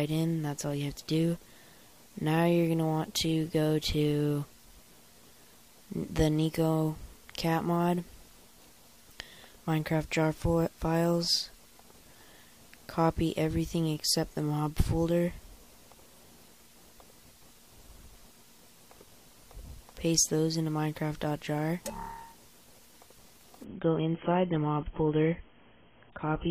in. That's all you have to do. Now you're going to want to go to the Nico cat mod, Minecraft jar files, copy everything except the mob folder, paste those into minecraft.jar, go inside the mob folder, copy